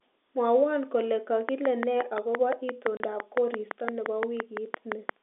Mwawon kole kagile ne agoba itondab koristo nebo wiikit ni